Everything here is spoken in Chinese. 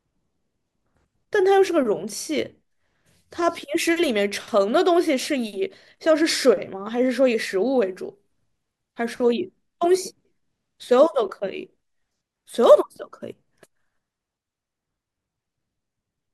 但它又是个容器。它平时里面盛的东西是以像是水吗？还是说以食物为主？还是说以东西，所有都可以，所有东西都可以。